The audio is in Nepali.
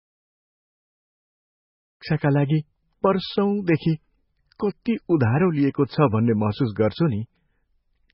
मेरो छोराले आफ्नो शिक्षाका लागि वर्षौँदेखि कति उधारो लिएको छ भन्ने महसुस गर्छु नि